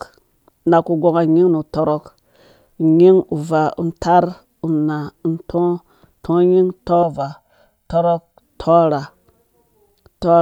naku gonga nyin nu tɔrɔk unyin uvaa taar unaa untɔɔ tɔnyin tɔvaa tɔrɔk tɔrha